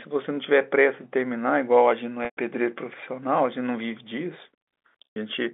se você não tiver pressa de terminar, igual a gente não é pedreiro profissional, a gente não vive disso. gente,